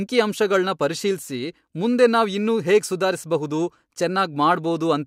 ಅಂಕಿಅಂಶಗಳ್ನ ಪರಿಶೀಲ್ಸಿ ಮುಂದೆ ನಾವ್ ಇನ್ನೂ ಹೇಗ್ ಸುಧಾರಿಸ್ಬಹುದು, ಚೆನ್ನಾಗ್ ಮಾಡ್ಬೋದು